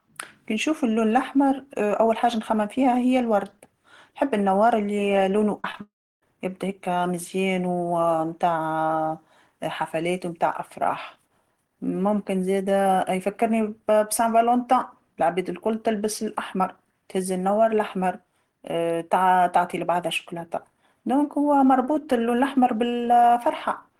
نشوف اللون اللحمر أول حاجة نخمم فيها هي الورد، نحب النوار لي لونو أحمر، يبدا هكا مزيان و- ومتاع حفلات ومتاع أفراح، ممكن زاده يفكرني بزمن طويل، العباد الكل تلبس الأحمر، تهزي النوار اللحمر، ت- تعطي لبعضها شوكولاطه، إذن هو مربوط اللون اللحمر بال- الفرحه،